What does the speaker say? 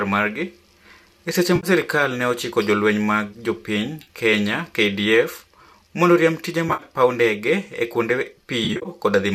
margi, e seche serikal ne ochiko jolweny mag jopiny Kenya (KDF) mondo oriemb tije mag paw ndege e kuonde piyo koda dhi